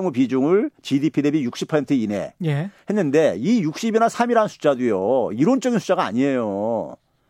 비중을 GDP 대비 60% 이내 예. 했는데 이 60이나 3이라는 숫자도요 이론적인 숫자가 아니에요.